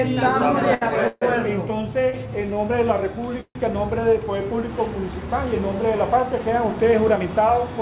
estamos de acuerdo. Entonces, en nombre de la República, en nombre del Poder Público Municipal y en nombre de la parte, sean ustedes juramentados